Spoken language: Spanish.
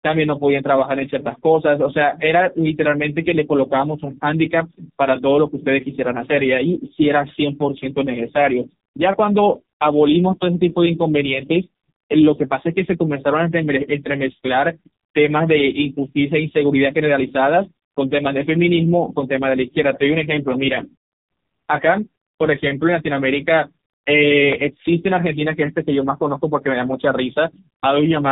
también no podían trabajar en ciertas cosas. O sea, era literalmente que le colocábamos un hándicap para todo lo que ustedes quisieran hacer y ahí sí era 100% necesario. Ya cuando abolimos todo ese tipo de inconvenientes, eh, lo que pasa es que se comenzaron a entreme- entremezclar temas de injusticia e inseguridad generalizadas con temas de feminismo, con temas de la izquierda. Te doy un ejemplo, mira, Acá, por ejemplo, en Latinoamérica, eh, existe en Argentina, que es este que yo más conozco porque me da mucha risa, algo